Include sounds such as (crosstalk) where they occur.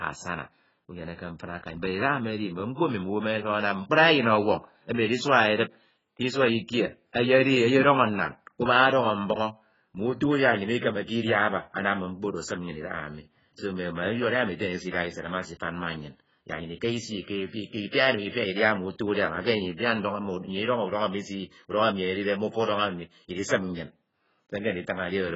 asama, unyeneke mfina k’anyin but Idaha emi mme mkpo emi mmowu eme ada ọsuk anam mme mkpri enyin ọwọñ emi edide Isua edip, Isua Ikie eyedi e, eyedọñọ nnan ubak ọdọñọ mbuñọ, mme uto udia oro nnyin mikemete Idia aba anam mme mkpo oro esim nnyin Idaha emi mi so mme udia oro mme ete nnyin ekesidade esin ama afan ma nnyin, yak nyin Ika isi Ika, lfiak edem Ifiak Idia mm’uto udia oro mak otudo nyin Ifiak mak otudo nnyin (unintelligible) udọñọ emi edide mbufa udọño emi Idisim nnyin se nkemede nditin edi oro